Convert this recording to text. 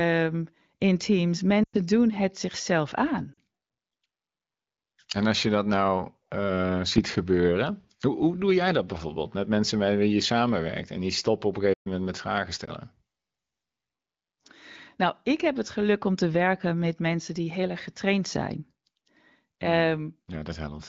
in teams. Mensen doen het zichzelf aan. En als je dat nou eh, ziet gebeuren, hoe, hoe, doe jij dat bijvoorbeeld met mensen met wie je samenwerkt en die stoppen op een gegeven moment met vragen stellen? Nou, ik heb het geluk om te werken met mensen die heel erg getraind zijn. Hmm. Ehm, ja, dat helpt.